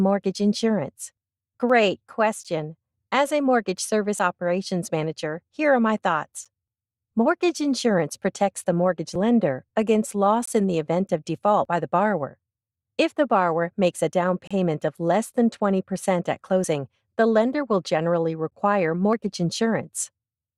mortgage insurance? Great question. As a mortgage service operations manager, here are my thoughts. Mortgage insurance protects the mortgage lender against loss in the event of default by the borrower. If the borrower makes a down payment of less than 20% at closing, the lender will generally require mortgage insurance.